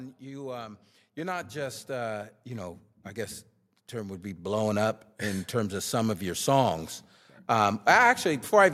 you um, you're not just uh, you know, I guess term would be blowing up in terms of some of your songs. Um, actually, before I even